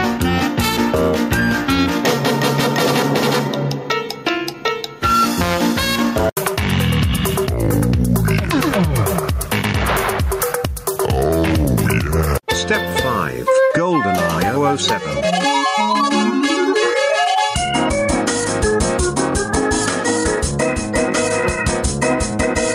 Final step,